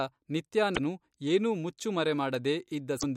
ನಿತ್ಯಾ ನಂದನು ಏನೂ ಮುಚ್ಚು ಮರೆಮಾಡದೆ ಇದ್ದ ಅಣ್ಣನೊಂದಿಗೆ